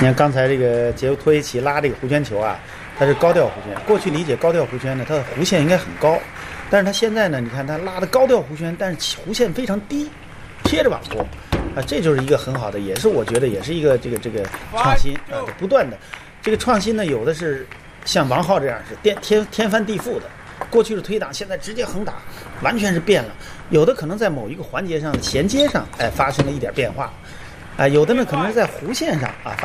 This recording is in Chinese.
看刚才这个杰夫托维奇拉这个弧圈球啊。它是高调弧圈，过去理解高调弧圈呢，它的弧线应该很高，但是它现在呢，你看它拉的高调弧圈，但是弧线非常低，贴着网托，啊，这就是一个很好的，也是我觉得也是一个这个这个创新啊，不断的，这个创新呢，有的是像王浩这样是颠天天翻地覆的，过去是推挡，现在直接横打，完全是变了，有的可能在某一个环节上的衔接上，哎，发生了一点变化，啊，有的呢可能是在弧线上啊